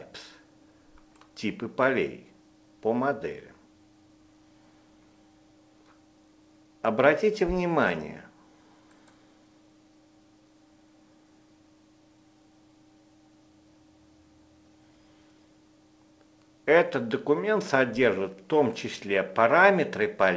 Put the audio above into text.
Типы полей по моделям. Обратите внимание – Этот документ содержит в том числе параметры